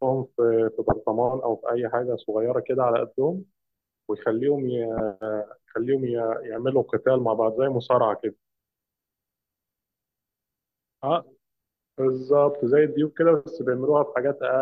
في في برطمان او في اي حاجه صغيره كده على قدهم ويخليهم ي- يخليهم ي- يعملوا قتال مع بعض زي مصارعه كده اه بالظبط زي الديوك كده بس بيعملوها بحاجات اقل